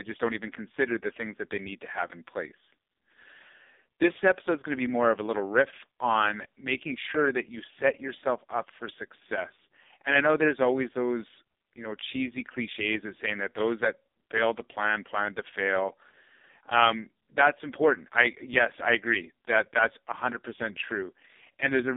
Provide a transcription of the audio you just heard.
just don't even consider the things that they need to have in place. This episode is going to be more of a little riff on making sure that you set yourself up for success. And I know there's always those, you know, cheesy cliches that saying that those that fail to plan plan to fail. Um, that's important. I yes, I agree that that's 100% true. And there's a